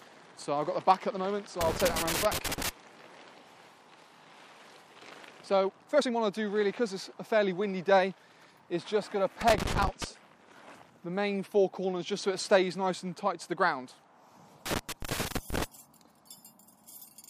So I've got the back at the moment, so I'll take that around the back. So first thing we want to do really, because it's a fairly windy day, is just going to peg out the main four corners just so it stays nice and tight to the ground.